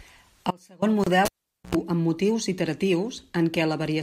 segon model amb motius iteratius, en què la